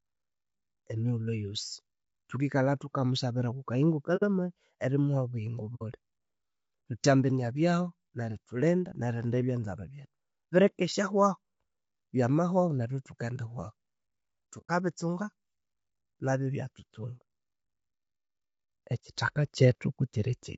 emiwulhu yosi thukikalha thukamusabira okukayingo kalhamaye erimuha obuyingo bulhi thuthambi nabyahu neruthulhinda nerilhinda ebyazarwa byethu birekyi syawahu byamawahu nethu yithukindiwahu thukabitsunga nabyo yibyathutsunga ekyithaka kyethu kukyiri